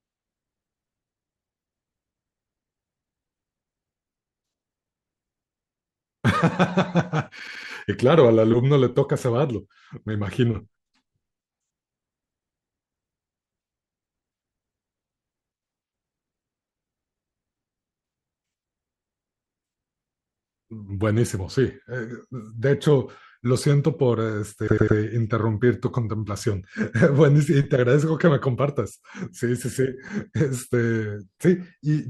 Y claro, al alumno le toca cebarlo, me imagino. Buenísimo, sí. Eh, De hecho, lo siento por este, interrumpir tu contemplación. Buenísimo, y te agradezco que me compartas. Sí, sí, sí. Este, sí, y